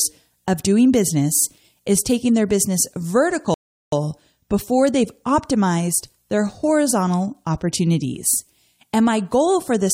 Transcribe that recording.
of doing business, is taking their business vertical before they've optimized their horizontal opportunities. And my goal for this